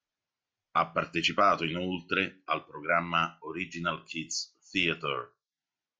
Ha partecipato inoltre al programma "Original Kids Theatre".